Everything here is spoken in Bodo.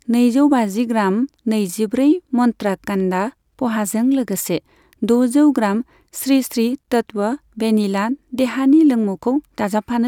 नैजौ बाजि ग्राम नैजिब्रै मन्त्रा कान्दा प'हाजों लोगोसे दजौ ग्राम स्रि स्रि तत्व भेनिला देहानि लोंमुखौ दाजाबफानो